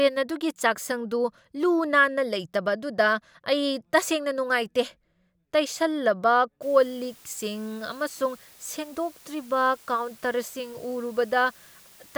ꯑꯗꯨꯒꯤ ꯆꯥꯛꯁꯪꯗꯨ ꯂꯨ ꯅꯥꯟꯅ ꯂꯩꯇꯕ ꯑꯗꯨꯗ ꯑꯩ ꯇꯁꯦꯡꯅ ꯅꯨꯡꯉꯥꯏꯇꯦ꯫ ꯇꯩꯁꯜꯂꯕ ꯀꯣꯟꯂꯤꯛꯁꯤꯡ ꯑꯃꯁꯨꯡ ꯁꯦꯡꯗꯣꯛꯇ꯭ꯔꯤꯕ ꯀꯥꯎꯟꯇꯔꯁꯤꯡ ꯎꯔꯨꯕꯗ